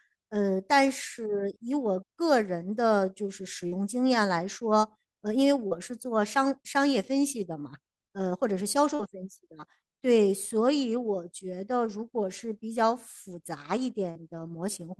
呃，但是以我个人的就是使用经验来说，呃，因为我是做商商业分析的嘛。呃，或者是销售分析的，对，所以我觉得，如果是比较复杂一点的模型或